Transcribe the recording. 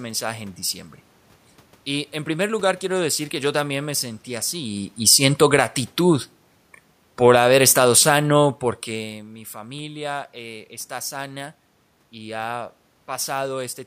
mensaje en diciembre. Y en primer lugar quiero decir que yo también me sentí así y siento gratitud por haber estado sano, porque mi familia eh, está sana y ha pasado este